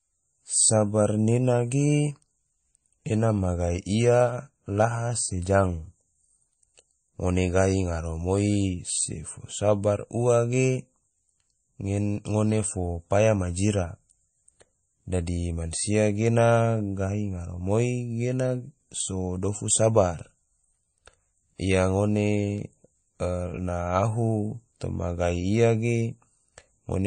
Sabar nena ge ena ma gai ia laha se jang, ngone garamoi se fo sabar ua ge ngone fo paya ma jira, dadi mansia gena gahi garamoi gena so dofu sabar, la ngone na ahu toma gai ia ge, ngone